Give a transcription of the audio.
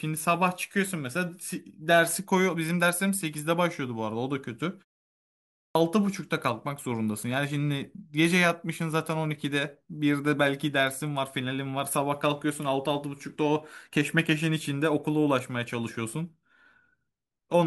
Şimdi sabah çıkıyorsun mesela si- dersi koyuyor. Bizim derslerimiz 8'de başlıyordu bu arada. O da kötü. altı buçukta kalkmak zorundasın. Yani şimdi gece yatmışsın zaten 12'de. Bir de belki dersin var, finalin var. Sabah kalkıyorsun altı altı buçukta o keşmekeşin içinde okula ulaşmaya çalışıyorsun. Ondan